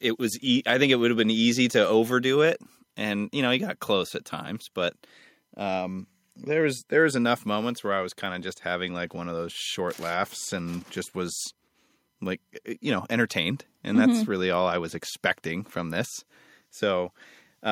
it was e- I think it would have been easy to overdo it, and you know he got close at times, but um, there was there was enough moments where I was kind of just having like one of those short laughs and just was like eh, you know entertained, and that's mm-hmm. really all I was expecting from this. So